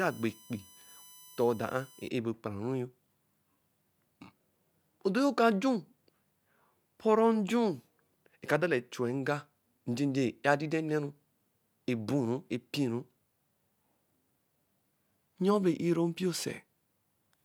agbo ekpii ɔtɔɔdɔ-a, ẹ-e bɛ okpuraru yo? Odo yo eka ju ɛpɔrɔ nju, eka dala echu-e nga nje-je e-e adidɛn eneru, eburu, epi-ru, ayɔɔ bɛ i-o-ro mpio sɛ?